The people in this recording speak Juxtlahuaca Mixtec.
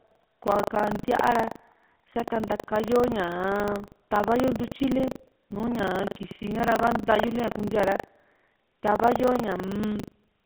kua ka ntíaa ra sakantayo ñaa tava yo ntutyili nùù ña kisi ha´ra iva ntayulia kuntia´ra tava yo ñaa-m